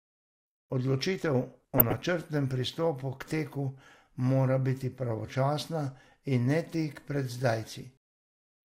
Odločitev o načrtnem pristopu k teku mora biti pravočasna, in ne tik pred zdajci.